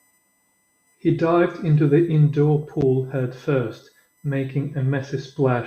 He dived into the indoor pool head first, making a messy splash.